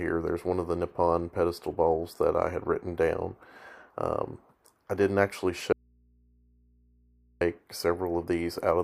here. There's one of the Nippon pedestal bowls that I had written down. Um, I didn't actually show take several of these out of